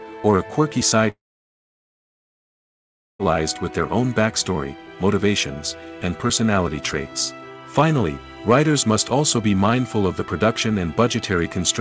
or a quirky sidekick, realized with their own backstory, motivations, and personality traits. Finally, writers must also be mindful of the production and budgetary constraints